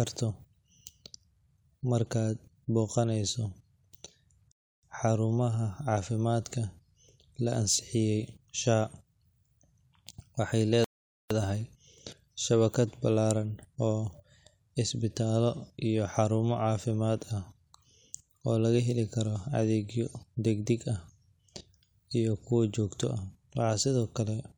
karto markaad booqanayso xarumaha caafimaadka la ansixiyay. SHA waxay leedahay shabakad ballaaran oo isbitaallo iyo xarumo caafimaad ah oo laga heli karo adeegyo degdeg ah iyo kuwa joogto ah. Waxaa sidoo kale